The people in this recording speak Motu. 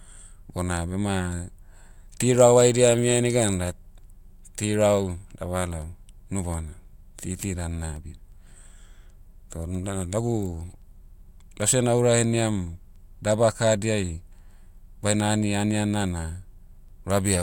Bona bema, tirau haidia mia neganai da, tirau, daba loa, unu baona, titi dan na'abim. Toh na lagu, lau seh na'ura heniam, daba kahadiai, baina ani anian'na na, rabia